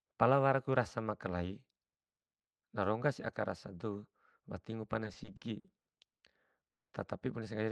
Pala waraku rasa ma kalai na ronggasi aka rasa dou, wati ngupana sigi tetapi bunesi